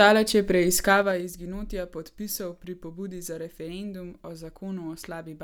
daleč je preiskava izginotja podpisov pri pobudi za referendum o zakonu o slabi